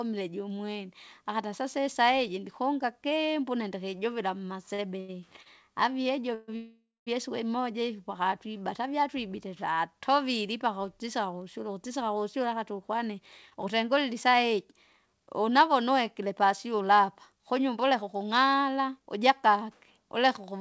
akomile jumwene, akata sasa isaiji ndikunga kiimbo une ndikikijuvila mmasebele. Aviejo vyesi ukimoja iji pakatwibata avatwibite tatovili ipaka utisaka kushule utisaka kusyule akati ukwane, ukutengulile isaiji. Unavona unwekile pasyulapa, kunyumba uleke ukung'ara, ujakaki, uleke